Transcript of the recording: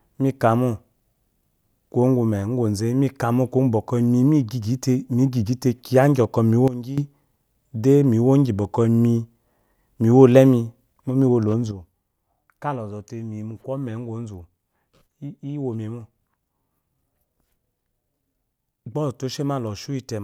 mikamo kuwo gu uyiume kyze mika mota migyigyite kiya gyiɔkwɔ miwo gyi de miwogyi gy bwɔkwɔ miwo mikwɔme gu ozu iwomemo gbaleɔte oshe ba lɔshiwu otema